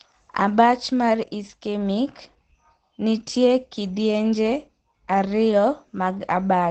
Abach mar 'ischemic'. Nitie kidienje ariyo mag abach.